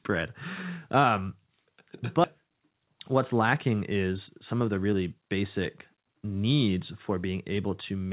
bread. Um, but what's lacking is some of the really basic needs for being able to